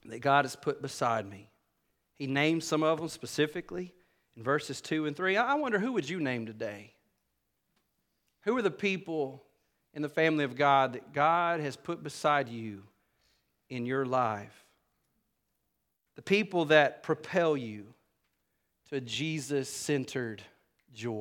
that God has put beside me. He names some of them specifically in verses 2 and 3. I wonder who would you name today? Who are the people in the family of God that God has put beside you in your life. The people that propel you to Jesus centered joy.